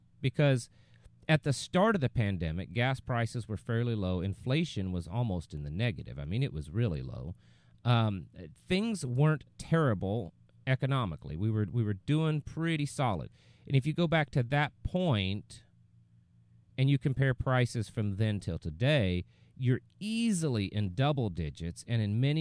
because at the start of the pandemic, gas prices were fairly low. Inflation was almost in the negative. I mean, it was really low. Um, things weren't terrible economically. We were we were doing pretty solid. And if you go back to that point and you compare prices from then till today, you're easily in double digits and in many